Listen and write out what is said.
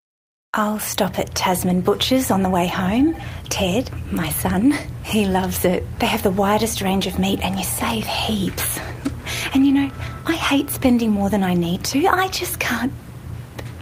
I'll stop at Tasman Butchers on the way home. Ted, my son, he loves it. They have the widest range of meat and you save heaps. And you know, I hate spending more than I need to. I just can't